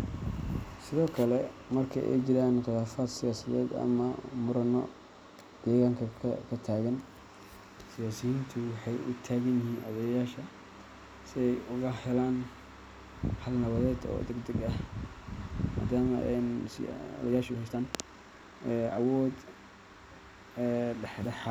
Sidoo kale, marka ay jiraan khilaafaad siyaasadeed ama muranno deegaanka ka taagan, siyaasiyiintu waxay u tagaan odayaasha si ay uga helaan xal nabadeed oo degdeg ah, maadaama ay odayaashu haystaan awood dhexdhexaadin